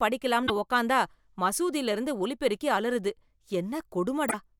படிக்கலாம்னு உக்காந்தா மசூதில இருந்து ஒலிபெருக்கி அலறுது, என்ன கொடும டா.